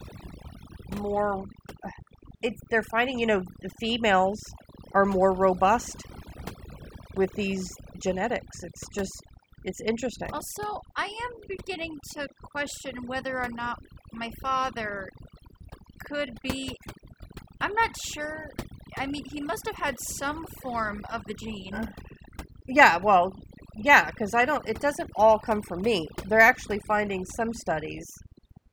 more. Uh, it's they're finding you know the females are more robust with these genetics. It's just it's interesting. Also, I am beginning to question whether or not my father could be. I'm not sure. I mean, he must have had some form of the gene. Uh, yeah, well, yeah, because I don't. It doesn't all come from me. They're actually finding some studies.